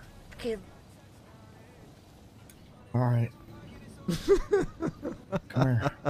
Okay. All right. Come here.